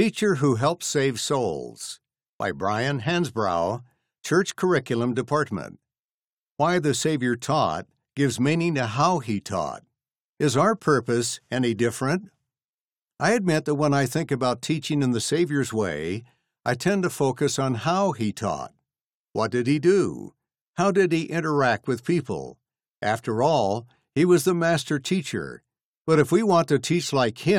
Teacher Who Helps Save Souls by Brian Hansbrough, Church Curriculum Department. Why the Savior Taught gives meaning to how he taught. Is our purpose any different? I admit that when I think about teaching in the Savior's Way, I tend to focus on how he taught. What did he do? How did he interact with people? After all, he was the master teacher but if we want to teach like